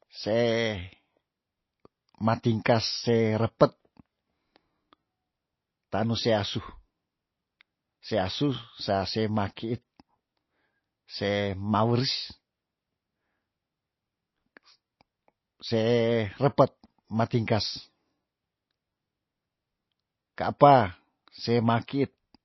se matingkas se repet taan nu se asu se asu sea se maakiit se maweris se repet matingkas ka apa se maakiit